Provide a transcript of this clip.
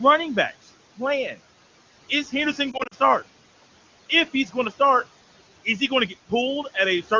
running backs, plan is Henderson going to start? if he's going to start, is he going to get pulled at a